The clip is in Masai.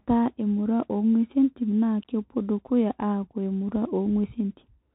'Etaa emurua o ngwesi entim naa kepwo dukuya aku emurua o ngwesi entim.